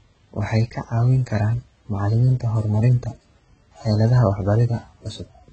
waxay ka caawin karaan macallimiinta horumarinta xeeladaha waxbaridda cusub.